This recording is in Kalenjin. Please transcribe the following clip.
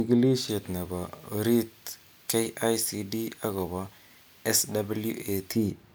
chikilishet nebo oriit KICD akobo SWAT